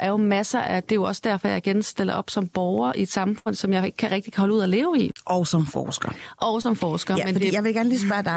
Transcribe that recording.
er jo masser af, det er jo også derfor, jeg igen stiller op som borger i et samfund, som jeg ikke kan rigtig holde ud at leve i. Og som forsker. Og som forsker. Ja, men det... jeg vil gerne lige spørge